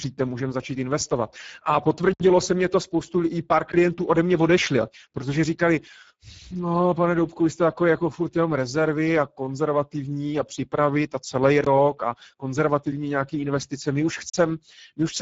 přijďte, můžeme začít investovat. A potvrdilo se mě to spoustu, i pár klientů ode mě odešli, protože říkali, no pane Doubku, vy jste takový jako furt jenom rezervy a konzervativní a připravit a celý rok a konzervativní nějaký investice. My už chcem, my už chcem